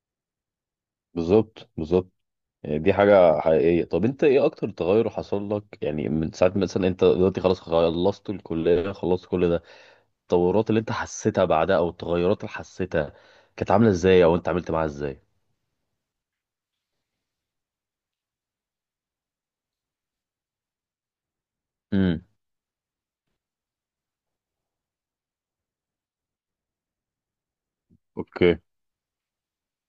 بالظبط بالظبط يعني دي حاجة حقيقية طب انت ايه اكتر تغير حصل لك يعني من ساعة مثلا انت دلوقتي خلاص خلصت الكلية خلصت كل ده التطورات اللي انت حسيتها بعدها او التغيرات اللي حسيتها كانت عاملة ازاي او انت عملت معاها ازاي امم اوكي